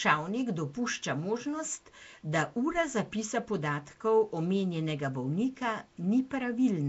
Šavnik dopušča možnost, da ura zapisa podatkov omenjenega bolnika ni pravilna.